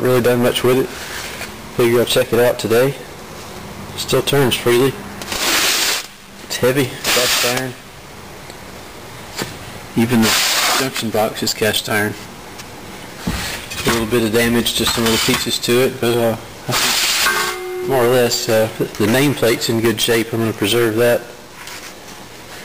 really done much with it. Figure I'll check it out today. Still turns freely. It's heavy, cast iron. Even the junction box is cast iron. A little bit of damage to some of the pieces to it, but uh, more or less uh, the nameplate's in good shape. I'm going to preserve that.